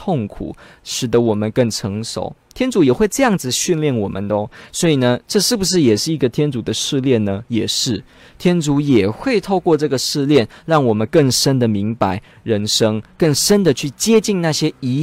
痛苦，使得我们更成熟。天主也会这样子训练我们的哦。所以呢，这是不是也是一个天主的试炼呢？也是，天主也会透过这个试炼，让我们更深的明白人生，更深的去接近那些一